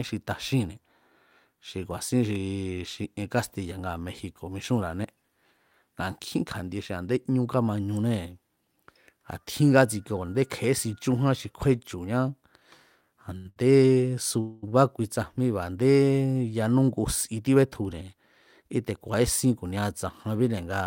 xi taxínne̱ xi ku̱a̱sín xi ien kástiya̱ ngaa̱ mexico̱ mixúnra̱ané, a̱ kjín kja̱ndie xi a̱ndé ñú kámañunée̱ a̱ tjín ngátsi koo̱ne̱ a̱ndé kje̱esin chúnjá xi kjúechu̱ñá a̱ndé subá kui tsajmíba̱ a̱ndé yanú ngu si tíbétjune̱ íte̱ ku̱a̱ísín ku̱nia tsa̱janbíne̱